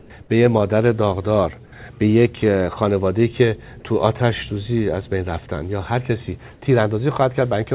به یک مادر داغدار به یک خانواده که تو آتش سوزی از بین رفتن یا هر کسی تیراندازی خواهد کرد برای اینکه